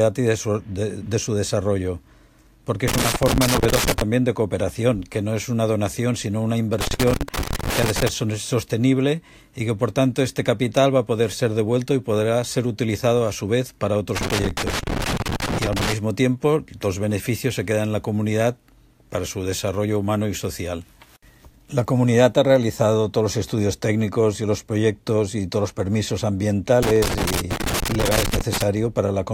y de su, de su desarrollo, porque es una forma novedosa también de cooperación, que no es una donación, sino una inversión que ha de ser sostenible y que por tanto este capital va a poder ser devuelto y podrá ser utilizado a su vez para otros proyectos. Y al mismo tiempo los beneficios se quedan en la comunidad para su desarrollo humano y social. La comunidad ha realizado todos los estudios técnicos y los proyectos y todos los permisos ambientales y, legales necesarios para la